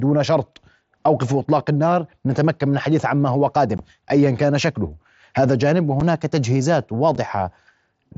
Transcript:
دون شرط أوقفوا إطلاق النار نتمكن من الحديث عما هو قادم أيا كان شكله هذا جانب وهناك تجهيزات واضحة